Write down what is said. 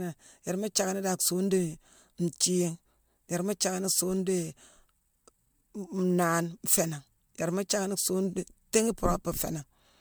Yéérma thiiackani dan songune dii nthiigh, yéérma thiiackani songune dii nnaane féénangh, yéérma thiiackani songune dii-tééghi puropi féénangh.